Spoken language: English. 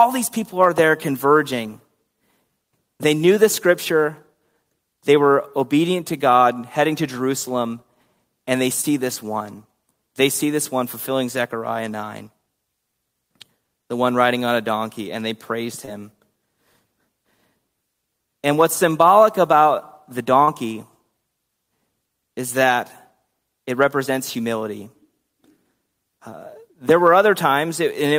all these people are there converging. They knew the scripture, they were obedient to God, heading to Jerusalem, and they see this one. They see this one fulfilling Zechariah 9, the one riding on a donkey, and they praised him. And what's symbolic about the donkey is that it represents humility. Uh, there were other times, it, and it